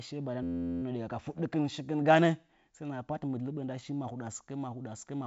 madyakɨn shikɨn ganə hɨkinmɨ hiɓə nda shi mahuɗa sɨkə, mahuɗa sɨkə,